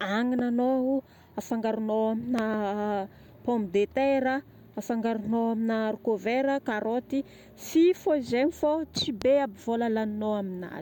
agnana anao afangaronao amin'ny a pomme de terre, afangaronao amina haricot vert, karaoty, fy fogna zegny fô tsy be aby vola laninao.aminazy.